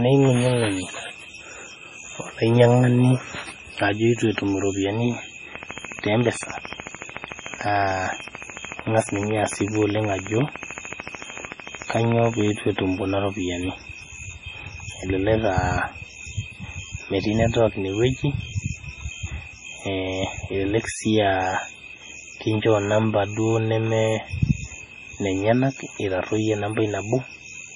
Teneing'unying'unyolainyiang'ani ajo itu etum iropiyiani te mpesa naa ing'as ninye asipu oleng ajo kanyio petu etum kuna ropiyiani elelek aa metii network inewueji eh elelek sii uh kinchoo inamba duo neme nenyenak itaruoyie enambai nabo